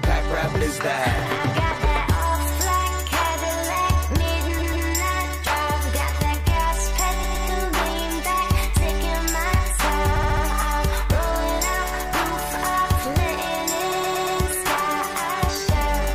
is that?